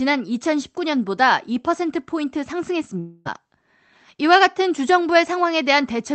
지난 2019년보다 2%포인트 상승했습니다. 이와 같은 주정부의 상황에 대한